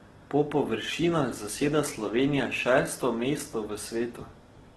Po površinah zaseda Slovenija šesto mesto v svetu.